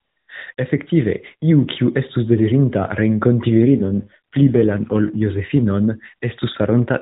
Efektive iu, kiu estus dezirinta renkonti virinon pli belan ol Josefinon, estus faronta